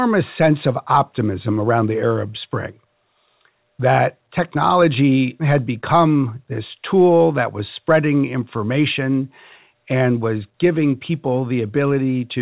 sense of optimism around the Arab Spring, that technology had become this tool that was spreading information and was giving people the ability to